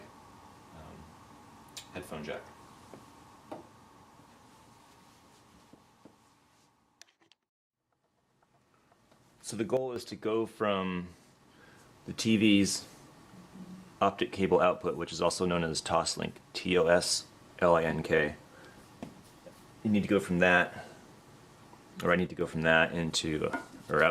um, headphone jack. so the goal is to go from the TV's optic cable output, which is also known as Toslink, T-O-S-L-I-N-K. You need to go from that, or I need to go from that into, or